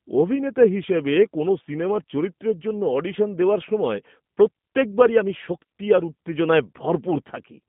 অভিনেতা হিসেবে কোনও সিনেমার চরিত্রের জন্য অডিশন দেওয়ার সময় প্রত্যেকবারই আমি শক্তি আর উত্তেজনায় ভরপুর থাকি।